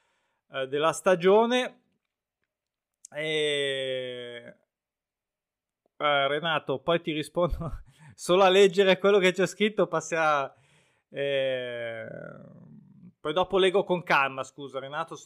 eh, della stagione. E... Eh, Renato, poi ti rispondo solo a leggere quello che c'è scritto, passerà... Eh, poi dopo leggo con calma, scusa Renato, se